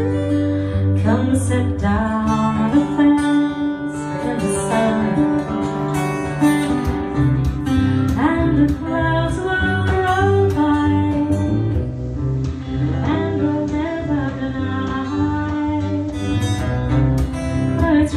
Come sit down